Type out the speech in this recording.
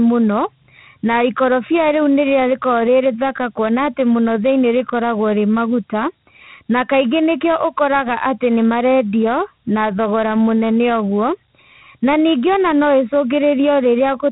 mũno, na ikorobia rĩũ nĩ rĩrĩa rĩkoragwo rĩ rĩthaka kuona atĩ mũno thinĩ rĩkoragwo rĩ maguta, na kaingĩ nĩkĩo ũkoraga atĩ nĩmarendio, na thogora mũnene ũguo, na nĩngĩ ona noĩcũngĩrĩrio rĩrĩa